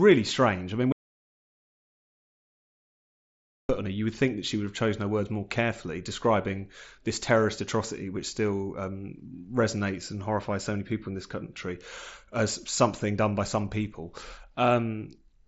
really strange. I mean, when put on her, you would think that she would have chosen her words more carefully, describing this terrorist atrocity which still um, resonates and horrifies so many people in this country as something done by some people. Um,